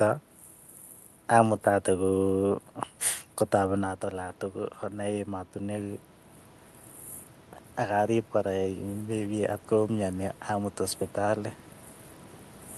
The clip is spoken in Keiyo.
amutate koo tapenot oaltukul, konai emotinwek, ak arip kora at ko myonio amut hospitali,